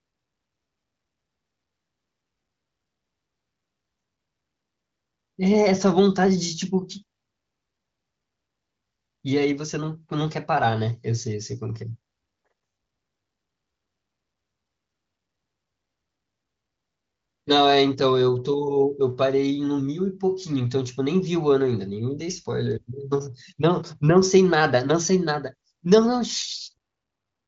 É essa vontade de, tipo. que- E aí você não, não quer parar, né? Eu sei, eu sei como que é. Não, é, então, eu tô. Eu parei no mil e pouquinho, então, tipo, nem vi o ano ainda, nem me dei spoiler. Não, não, não sei nada, não sei nada. Não, não, shh, eu não sei nada